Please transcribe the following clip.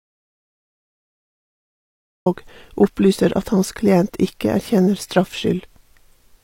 Aurvåg, opplyser at hans klient ikke erkjenner straffskyld.